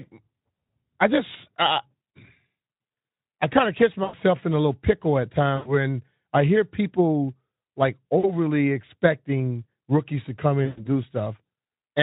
I just, I kind of catch myself in a little pickle at times when I hear people like overly expecting rookies to come in do stuff.